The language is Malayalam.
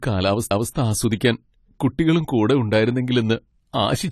കാലാവസ്ഥ ആസ്വദിക്കാൻ കുട്ടികളും കൂടെ ഉണ്ടായിരുന്നെങ്കിൽ എന്ന് ആശിച്ചു